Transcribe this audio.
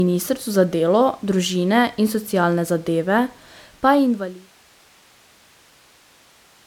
ministrstvu za delo, družine in socialne zadeve pa je invalidov med prebivalci Slovenije okoli